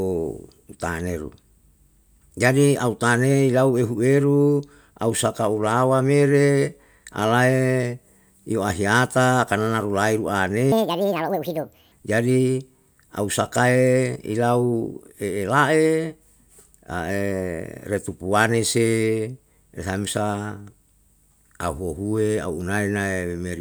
au taneru. Jadi au tanei ilau ehu eru au saka ulawa mere alae iu ahiyata karna narulai ru ale, jadi nalue uhidup. Jadi au sakae ilau eelae ae retupuane se tehan sa ahuhuwe au unae nae meri